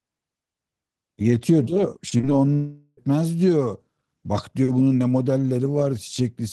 Yetiyordu. Şimdi onlar yetmez diyor. Bak diyor bunun ne modelleri var, çiçeklisi